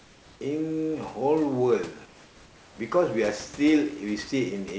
in whole world because we are still we still in